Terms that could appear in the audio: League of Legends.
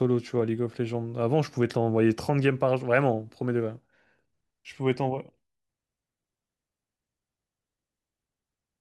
solo, tu vois, à League of Legends. Avant, je pouvais te l'envoyer 30 games par jour, vraiment, premier degré. Je pouvais t'envoyer.